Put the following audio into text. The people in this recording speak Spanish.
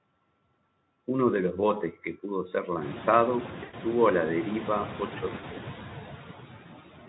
Uno de los botes que pudo ser lanzado, estuvo a la deriva ocho días.